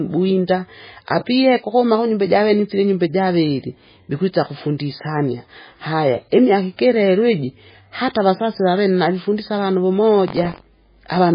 valikimbwinda, apie kukuma kunyumba ijavene isile inyumba ijaviri, vikwisa kufundisania, haya imyaka igilelo iji, hata avasasi vavene navifundisa avana uvumoja, avana